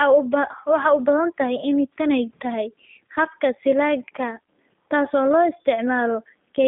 u badan tahay in tani tahay habka silaga, taasoo loo isticmaalo